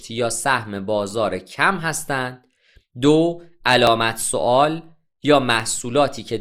یا سهم بازار کم هستند دو علامت سوال یا محصولاتی که